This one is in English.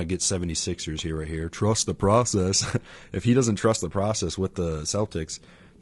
get 76ers here right here. Trust the process. if he doesn't trust the process with the Celtics,